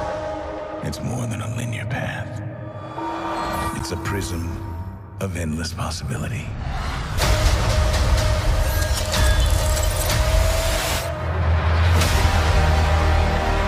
It's more than a linear path. It's a prism of endless possibility.